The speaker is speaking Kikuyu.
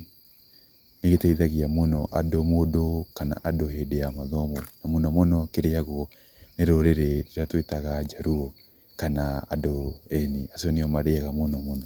nĩ gĩteithagia mũno andũ, mũndũ hĩndĩ ya mathomo mũno mũno kĩrĩagwo mũno ni rũrĩrĩ rũrĩa tũitaga njaruo, kana andu ĩni acio nĩo marĩya mũno mũno.